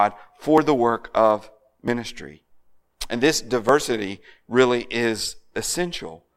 for the work of ministry. And this diversity really is essential.